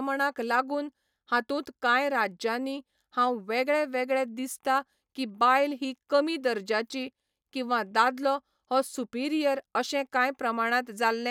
आक्रमणाक लागून हातूंत काय राज्यांनी हांव वेगळे वेगळे दिसता की बायल ही कमी दर्ज्याची, किंवा दादलो हो सुपिरियर अशें काय प्रमाणांत जाल्लें